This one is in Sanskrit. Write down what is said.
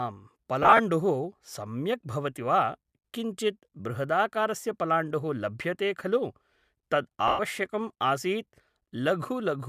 आम् पलाण्डुः सम्यक् भवति वा किञ्चिद् बृहदाकारस्य पलाण्डुः लभ्यते खलु तद् आवश्यकम् आसीत् लघु लघु